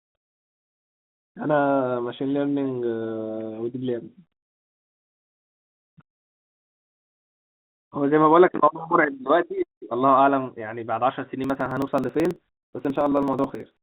انا ماشين ليرنينج وديب هو زي ما بقول لك الموضوع مرعب دلوقتي الله اعلم يعني بعد 10 سنين مثلا هنوصل لفين بس ان شاء الله الموضوع خير